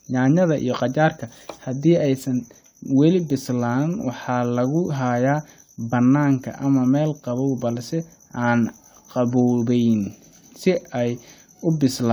Yaanyada iyo qajaarka, haddii aysan weli bislaan, waxaa lagu hayaa banaanka ama meel qabow balse aan aad u qaboobayn, si ay u sii